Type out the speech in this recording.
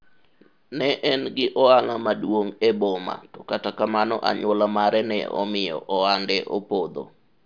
ne en gi ohala maduong' e boma to kata kamano anyuola mare ne omiyo ohande opodho